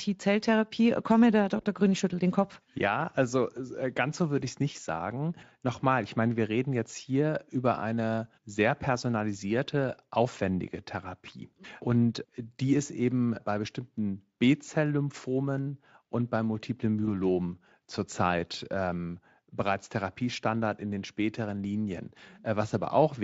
KT-Zelltherapie. Komme der Dr. Grüni schüttelt den Kopf. Ja, also äh, ganz so würde ich es nicht sagen. Nochmal, ich meine, wir reden jetzt hier über eine sehr personalisierte, aufwendige Therapie. Und die ist eben bei bestimmten B-Zell-Lymphomen und bei multiplen Myelomen zurzeit ähm, bereits Therapiestandard in den späteren Linien. Äh, was aber auch